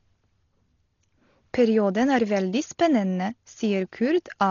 Perioden er veldig spennende, sier Kurt